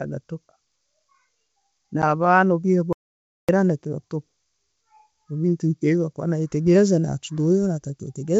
tooko nabaana obwire kuterana tebatoka. Bwakuba nayetegereza nachulera, atakubyetegereza,